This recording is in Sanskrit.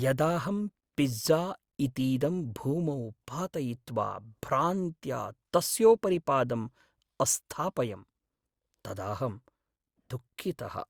यदाहं पिज़्ज़ा इतीदं भूमौ पातयित्वा भ्रान्त्या तस्योपरि पादम् अस्थापयं तदाहं दुःखितः